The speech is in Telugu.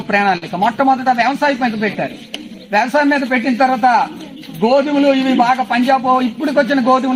ఒక ప్రణాళిక మొట్టమొదట వ్యవసాయం మీద పెట్టారు వ్యవసాయం మీద పెట్టిన తర్వాత గోధుమలు ఇవి బాగా పంజాబ్ వచ్చిన గోధుమలు